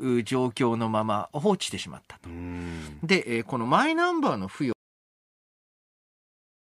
う状況のまま放置してしまったと。で、えー、このマイナンバーの付与